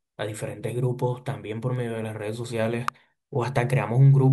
a diferentes grupos, también por medio de las redes sociales, o hasta creamos un grupo,